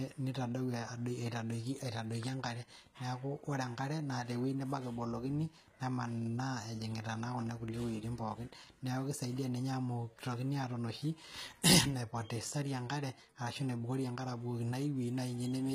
nintoki aitadoki enkare neaku ore emkare na tewoi nebo ake ebolunyeki nemanaa neaku kisaidia ninye amu mitokini aata enoshi naibukori enkare nai